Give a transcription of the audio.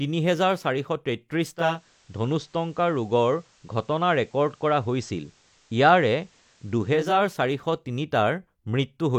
৩,৪৩৩টা ধনুষ্টংকাৰ ৰোগৰ ঘটনা ৰেকৰ্ড কৰা হৈছিল; ইয়াৰে ২,৪০৩টাৰ মৃত্যু